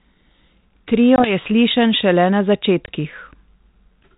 Trio je slišen šele na začetkih.